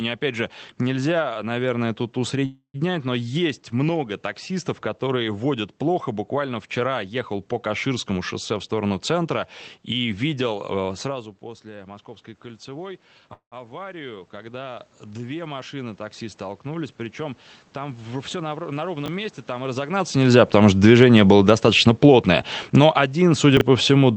опять же, нельзя, наверное, тут усреднять, но есть много таксистов, которые водят плохо. Буквально вчера ехал по Каширскому шоссе в сторону центра и видел э, сразу после Московской кольцевой аварию, когда две машины такси столкнулись, причем там все на, на ровном месте, там разогнаться нельзя, потому что движение было достаточно плотное. Но один, судя по всему, другому